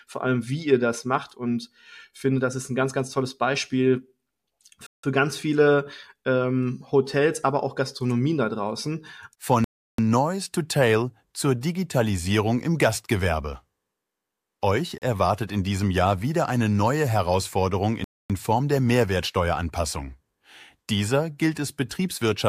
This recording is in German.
vor allem, wie ihr das macht und finde, das ist ein ganz, ganz tolles Beispiel für ganz viele ähm, Hotels, aber auch Gastronomien da draußen. Von Noise to Tail zur Digitalisierung im Gastgewerbe. Euch erwartet in diesem Jahr wieder eine neue Herausforderung in Form der Mehrwertsteueranpassung. Dieser gilt es betriebswirtschaftlich